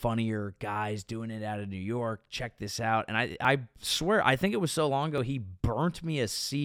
funnier guys doing it out of New York. Check this out." And I, I swear, I think it was so long ago he burnt me a